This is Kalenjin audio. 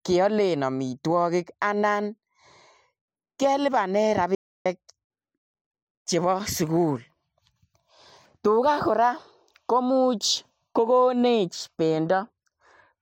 keolen amitwogik anan kelipanen rapisiek chepo sugul. Tuga kora komuch kogonech bendo.